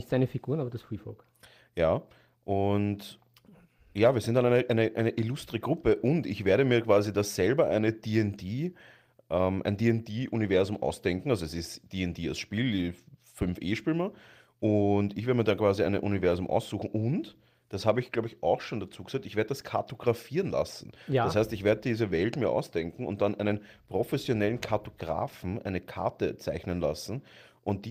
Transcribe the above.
nicht seine Figuren, aber das Free Folk. Ja, und ja, wir sind dann eine, eine, eine illustre Gruppe und ich werde mir quasi das selber eine D&D, ähm, ein D&D-Universum ausdenken. Also es ist D&D als Spiel, die 5e spielen wir. Und ich werde mir da quasi ein Universum aussuchen und das habe ich, glaube ich, auch schon dazu gesagt, ich werde das kartografieren lassen. Ja. Das heißt, ich werde diese Welt mir ausdenken und dann einen professionellen Kartografen eine Karte zeichnen lassen. Und die